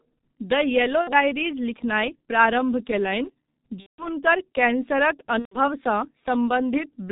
द yellow diaries लिखनाय प्रारम्भ कयलनि, हुनकर कैन्सरक अनुभवसँ सम्बन्धित